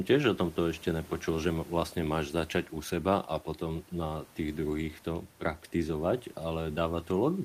tiež o tomto ešte nepočul, že vlastne máš začať u seba a potom na tých druhých to praktizovať, ale dáva to logiku.